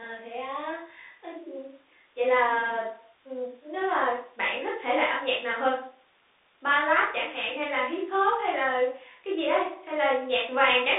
thế á. Ừ, Vậy là ừ, nó là bạn thích thể loại âm nhạc nào hơn? Ballad chẳng hạn hay là hip hop hay là cái gì đấy hay là nhạc vàng chẳng